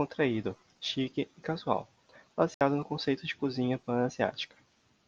descontraído, chique e casual baseado num conceito de cozinha Pan-Asiática.